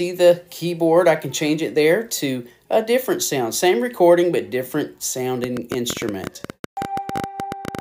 the keyboard, I can change it there to a different sound. Same recording, but different sounding instrument.